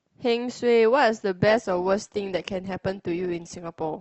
heng suay what is the best or worst thing that can happen to you in Singapore